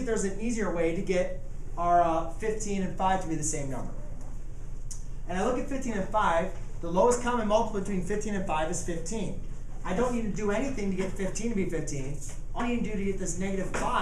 if there's an easier way to get our uh, 15 and 5 to be the same number. And I look at 15 and 5, the lowest common multiple between 15 and 5 is 15. I don't need to do anything to get 15 to be 15. All I need to do to get this negative 5